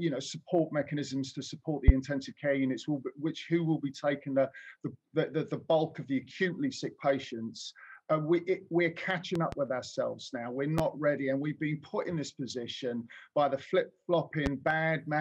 you know, support mechanisms to support the intensive care units, which who will be taking the the, the, the bulk of the acutely sick patients. Uh, we, it, we're catching up with ourselves now. We're not ready, and we've been put in this position by the flip-flopping, bad